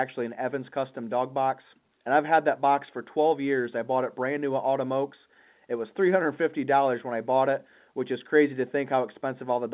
actually an Evans custom dog box. And I've had that box for 12 years. I bought it brand new at Autumn Oaks. It was $350 when I bought it, which is crazy to think how expensive all the